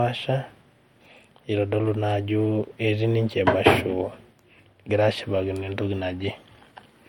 napaasha eitodolu naa ajo etii ninche emasho egira ashipakino entoki naje